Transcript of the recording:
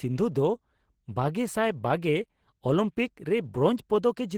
ᱥᱤᱱᱫᱷᱩ ᱫᱚ ᱒᱐᱒᱐ ᱚᱞᱤᱢᱯᱤᱠ ᱨᱮ ᱵᱨᱳᱧᱡ ᱯᱚᱫᱚᱠᱼᱮ